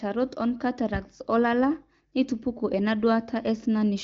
oncataracts oolala, neitupuku enduata easinanisho.